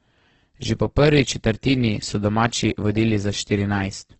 Že po prvi četrtini so domači vodili za štirinajst.